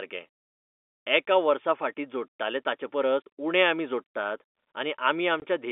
एका वर्साफाटीं जोडटाले ताचेपरस उणें आमी जोडटात आनी आमी आमच्या